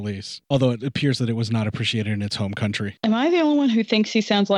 release. Although it appears that it was not appreciated in its home country. Am I the only one who thinks he sounds